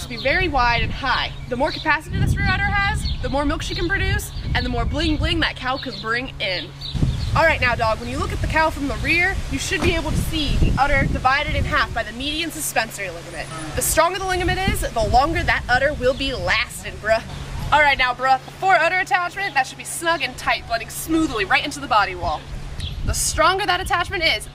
to be very wide and high. The more capacity this rear udder has, the more milk she can produce, and the more bling bling that cow can bring in. All right now dog, when you look at the cow from the rear, you should be able to see the udder divided in half by the median suspensory ligament. The stronger the ligament is, the longer that udder will be lasting, bruh. All right now, bruh, for udder attachment, that should be snug and tight, blending smoothly right into the body wall. The stronger that attachment is,